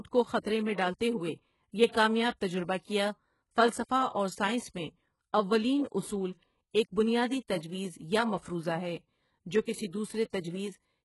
کو ؐخطرے میں ڈالتے ہوئے یہ کامیاب تجربہ کیا فلسفہ اور سائنس میں، اوّلین اصول ایک بنیادی تجویز یا مفروضہ ہے جو کسی دوسرے تجویز